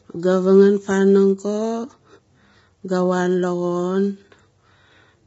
Ga vangan vanong ko ga wan la xon